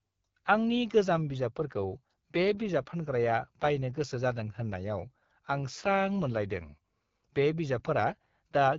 आंनि गोजाम बिजाबफोरखौ बे बिजाब फानग्राया बायनो गोसो जादों होन्नायाव आं स्रां मोनलायदों। बे बिजाबफोरा दा